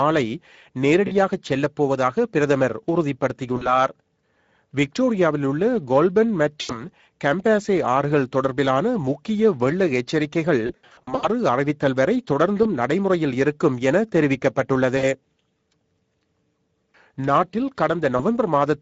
மாலை நேரடியாக செல்லப்போவதாக பிரதமர் உறுதிப்படுத்தியுள்ளார் விக்டோரியாவில் உள்ள கோல்பன் மற்றும் கம்பாசே ஆறுகள் தொடர்பிலான முக்கிய வெள்ள எச்சரிக்கைகள் மறு அறிவித்தல் வரை தொடர்ந்தும் நடைமுறையில் இருக்கும் என தெரிவிக்கப்பட்டுள்ளது நாட்டில் கடந்த நவம்பர் மாதத்தில்